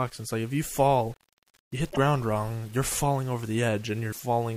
rocks. And it's like if you fall, you hit ground wrong. You're falling over the edge, and you're falling